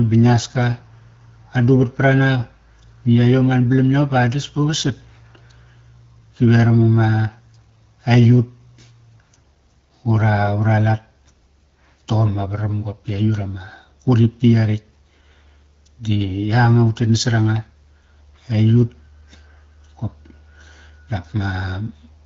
ba ngias ka. Aduvat prana na yayom an balam yom ba adas pa vasat, ki veram ama, aiyut ura, ura lat. Matom ama varam qopki aiyut ama, uripki yaretk. Di yanga utet nasa ranga. Aiyut kop dap ma,